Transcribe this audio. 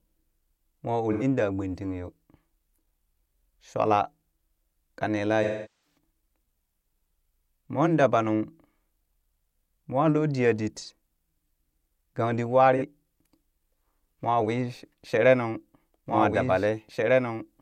moo uli da gbwintin yoo shwala ka nela moon dabanung moon loo diyadit gandit warii mwa wii sh- sherenung moo dabalee